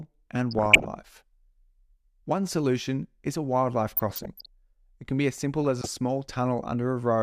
and wildlife. One solution is a wildlife crossing. It can be as simple as a small tunnel under a road